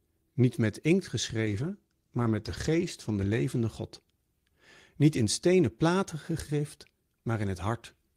niet met inkt geschreven, maar met de geest van de levende God. Niet in stenen platen gegrift, maar in het hart